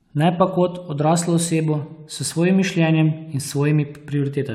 Ne pa kot odraslo osebo s svojim mišljenjem in svojimi prioritetami.